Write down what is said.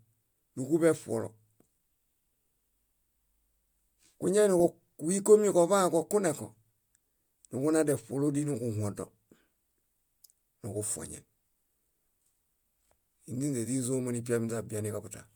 níġuḃe eṗuolo. Kuñaini kúikomi koḃaġokunẽko, niġuna deṗuolo díi niġuhũdo nuġufoñen. Ínźeźeźizomo nipiaḃinźe niloṗita.